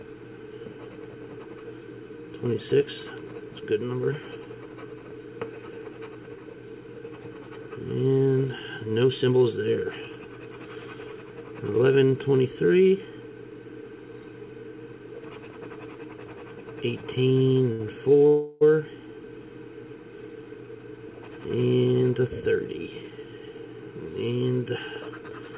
26. It's a good number. And no symbols there. 1123. 18, 4, and a 30. And